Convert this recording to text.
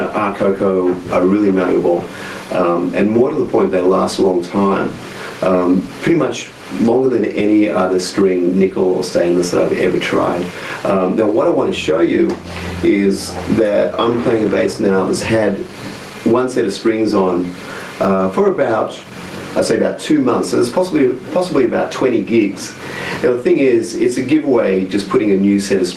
Now R.Cocco are really malleable. Um, and more to the point, they last a long time. Um, pretty much longer than any other string, nickel or stainless that I've ever tried. Um, now what I want to show you is that I'm playing a bass now that's had one set of strings on uh, for about, I'd say about two months, so it's possibly, possibly about 20 gigs. Now the thing is, it's a giveaway just putting a new set of